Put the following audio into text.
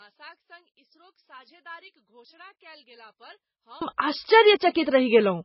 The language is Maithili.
नासाक सङ्ग इसरोक साझेदारीक घोषणा कएल गेला पर हम आश्चर्यचकित रहि गेलहुँ!